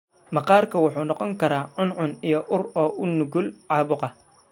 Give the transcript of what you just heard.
Maqaarku wuxuu noqon karaa cuncun iyo ur, oo u nugul caabuqa.